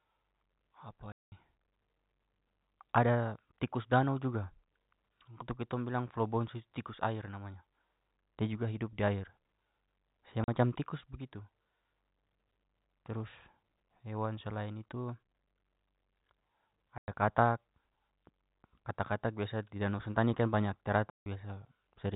ada tikus danau juga. Itu kitong bilang tikus air namanya. Dia juga hidup di air. Semacam tikus begitu. Terus hewan selain itu ada katak. Katak-katak- biasa di danau sentani kan banyak teratai biasa sering